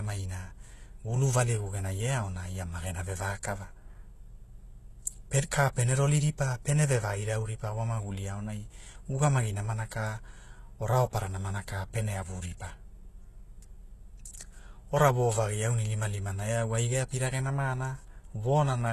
veamaina, gulu valigu genai e aonai ia magena ve vakava, pere- ka pene roli ripa pene ve va irau ripa wa magulin aonai ugamagi namana ka, o raopara namana ka pene avu ripa, ora vovagi aunilimalimana e au ai ge api rage namana, vonana